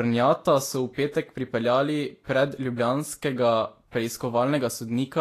Prnjata so v petek pripeljali pred ljubljanskega preiskovalnega sodnika,